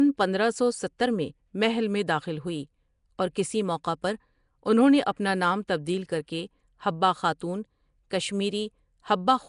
پندرہ سو ستہر میں محل میں داخل ہوئی اور کسی موقع پر انھوں نے اپنا نام تبدیل کرکے حببہ خاتون کشمیری حبہٕ